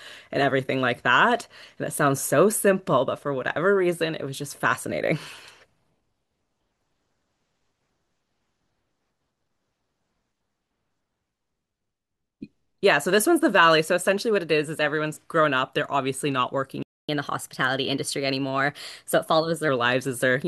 and everything like that. And it sounds so simple, but for whatever reason, it was just fascinating. Yeah, so this one's the Valley. So essentially what it is is everyone's grown up. They're obviously not working in the hospitality industry anymore. So it follows their lives as they're, you